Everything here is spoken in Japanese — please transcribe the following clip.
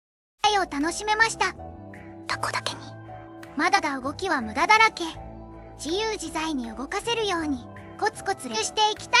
いを楽しめましたタコだけにまだだ動きは無駄だらけ自由自在に動かせるようにコツコツしていきた